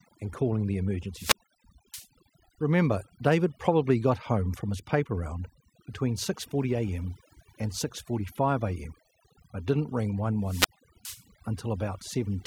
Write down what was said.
and calling the emergency Remember, David probably got home from his paper round between 6:40 a.m. and 6:45 a.m but didn't ring 111 until about